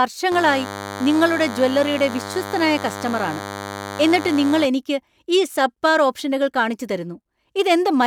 വർഷങ്ങളായി നിങ്ങളുടെ ജ്വല്ലറിയുടെ വിശ്വസ്തനായ കസ്റ്റമർ ആണ്, എന്നിട്ട് നിങ്ങൾ എനിക്ക് ഈ സബ്പാർ ഓപ്ഷനുകൾ കാണിച്ച്‌ തരുന്നു ?ഇത് എന്ത്